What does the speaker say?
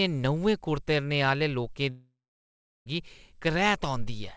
न्हुं कुतरने आह्‌ले लोकें मिगी करैह्‌त औंदी ऐ।